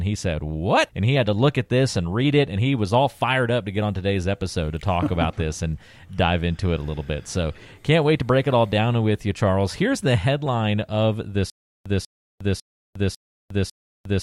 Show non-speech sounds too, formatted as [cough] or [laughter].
he said, What? And he had to look at this and read it, and he was all all fired up to get on today's episode to talk about [laughs] this and dive into it a little bit. So can't wait to break it all down with you, Charles. Here's the headline of this $400,000